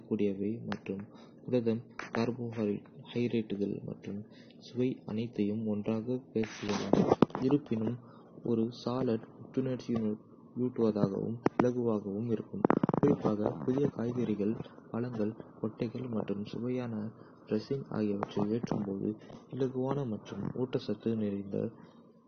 செல்லக்கூடியவை மற்றும் புரதம், கார்போஹைட்ரேட்டுகள் மற்றும் சுவை அனைத்தையும் ஒன்றாகப் பேக் செய்யலாம். இருப்பினும், ஒரு சாலட் புத்துணர்ச்சியூட்டுவதாகவும், இலகுவாகவும் இருக்கும், குறிப்பாக புதிய காய்கறிகள், பழங்கள், கொட்டைகள் மற்றும் சுவையான டிரஸ்ஸிங் ஆகியவற்றை ஏற்றும்போது. இலகுவான மற்றும் ஊட்டச்சத்து நிறைந்த